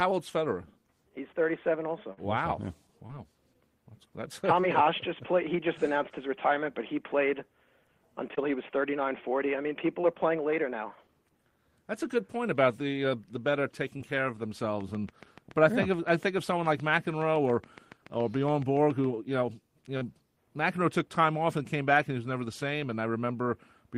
how old's Federer? He's thirty-seven, also. Wow, yeah. wow. That's, that's Tommy Haas just played. He just announced his retirement, but he played until he was 39, 40. I mean, people are playing later now. That's a good point about the uh, the better taking care of themselves. And but I yeah. think of I think of someone like McEnroe or or Bjorn Borg, who you know you know McEnroe took time off and came back, and he was never the same. And I remember